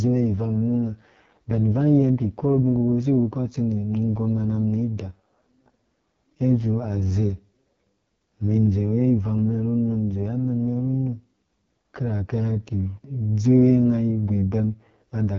indzee ivangu nu unga, bɛn ivang yɛ umum ki ikoru ubinkpi ku si iwekpɔru utsinsi umum ingu amɛna ni ida ngge itsu aze umɛn indzowe ivangmɛn ruunum indzowe amen umɛn ru unum kirakɛ ki idzowe unga iguibɛn unga